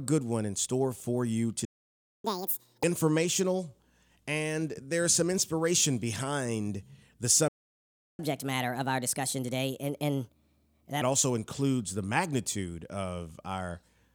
good one in store for you today. It's informational, and there's some inspiration behind the subject matter of our discussion today. And, and that also includes the magnitude of our